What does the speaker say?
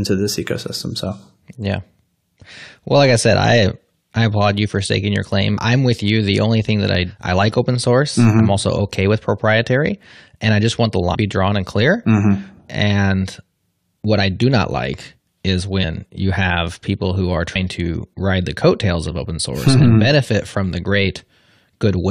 into this ecosystem. So yeah. Well, like I said, I I applaud you for staking your claim. I'm with you. The only thing that I I like open source. Mm-hmm. I'm also okay with proprietary, and I just want the lines be drawn and clear. Mm-hmm. And what I do not like is when you have people who are trying to ride the coattails of open source and mm-hmm. benefit from the great goodwill